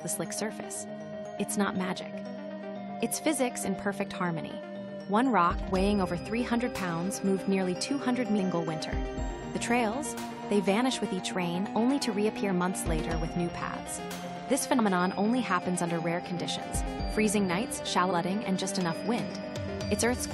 the slick surface. It's not magic. It's physics in perfect harmony. One rock weighing over 300 pounds moved nearly 200 single winter. The trails, they vanish with each rain only to reappear months later with new paths. This phenomenon only happens under rare conditions, freezing nights, shallow flooding, and just enough wind. It's Earth's